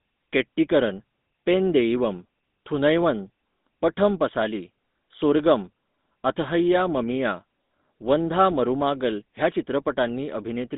केट्टीकरन, पेन देइवम, थुनैवन, पठम पसाली, सोर्गम, अथहैया ममिया, वंधा मरुमागल ह्या चित्रपटांनी अभिनेत्री